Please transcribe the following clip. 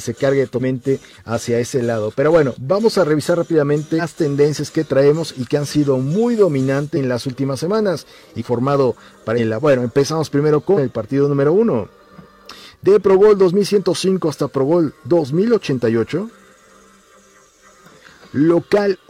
se cargue totalmente hacia ese lado. Pero bueno, vamos a revisar rápidamente las tendencias que traemos y que han sido muy dominantes en las últimas semanas formado para quiniela. Bueno, empezamos primero con del partido número 1. De Pro 2105 hasta Pro 2088. Local